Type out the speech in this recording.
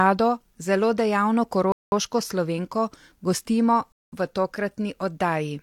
mlado, zelo dejavno koroško Slovenko, gostimo v tokratni oddaji.